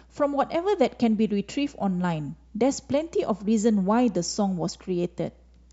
from whatever that can be retrieve online there's plenty of reason why the song was created